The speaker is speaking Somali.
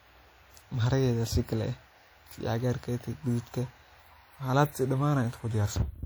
maharagedha aya sikale eh tan cagarka eh alabta daman aya inta kudiyarsan.